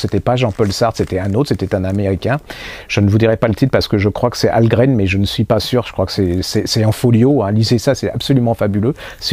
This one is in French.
c'était pas Jean-Paul Sartre, c'était un autre, c'était un Américain. Je ne vous dirai pas le titre parce que je crois que c'est Algren, mais je ne suis pas sûr. Je crois que c'est en folio. Hein. Lisez ça, c'est absolument fabuleux. C'est